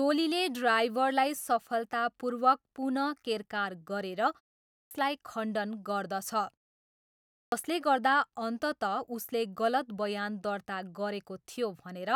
जोलीले ड्राइभरलाई सफलतापूर्वक पुनः केरकार गरेर यसलाई खण्डन गर्दछ, जसले गर्दा अन्ततः उसले गलत बयान दर्ता गरेको थियो भनेर